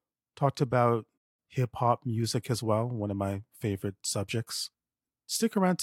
talked about hip hop music as well, one of my favorite subjects. Stick around